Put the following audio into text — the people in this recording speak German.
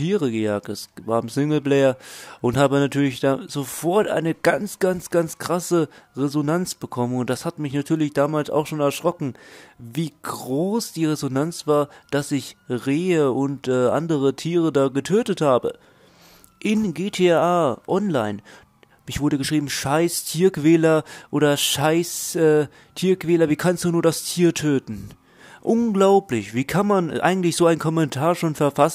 Tiere gejagt. Es war im Singleplayer und habe natürlich da sofort eine ganz, ganz, ganz krasse Resonanz bekommen. Und das hat mich natürlich damals auch schon erschrocken, wie groß die Resonanz war, dass ich Rehe und äh, andere Tiere da getötet habe. In GTA Online mich wurde geschrieben, scheiß Tierquäler oder scheiß äh, Tierquäler, wie kannst du nur das Tier töten? Unglaublich, wie kann man eigentlich so einen Kommentar schon verfassen?